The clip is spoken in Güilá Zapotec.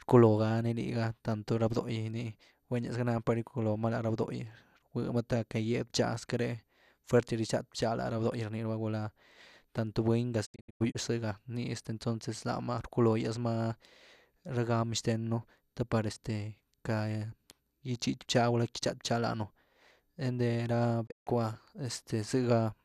rculoh gáni liga, tanto rá body ni, gwenyas gá na par gyculóma la rá bdogy, rgwy ma te queity gýed bchá esque réh fuertias ried-xáth btchá la ra bdogy rní rabá gulá tanto buny zy nii va-býwx zëgá, nii este entonces láma rculoogýas má ra gamy xtenu te par este queity gytxib bchá gulá gyt-xat bcha danunú, einty rá becw’ ah este sëgá,